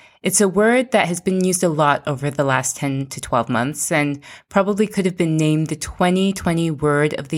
It's a word that has been used a lot over the last 10 to 12 months and probably could have been named the 2020 word of the